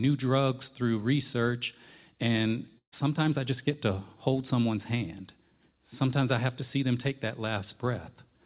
new drugs through research, and sometimes I just get to hold someone's hand. Sometimes I have to see them take that last breath.